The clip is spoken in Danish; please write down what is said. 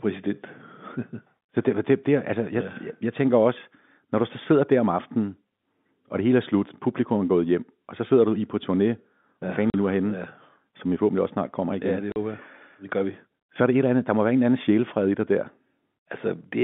præsident. så det, det, det er, altså, jeg, ja. jeg, jeg tænker også, når du så sidder der om aftenen, og det hele er slut, publikum er gået hjem, og så sidder du i på turné, ja. og fanden I nu er henne, ja. som I forhåbentlig også snart kommer igen. Ja, det håber jeg. Det gør vi. Så er det et eller andet, der må være en eller anden sjælefred i dig der. Altså, det